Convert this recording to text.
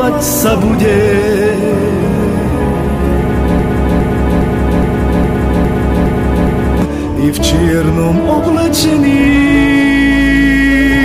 sa bude. i v čiernom oblečení.